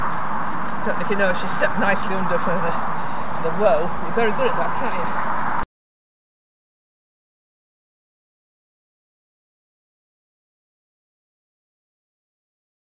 Don't know if you know, she stepped nicely under further the world. you're very good at that, aren't you?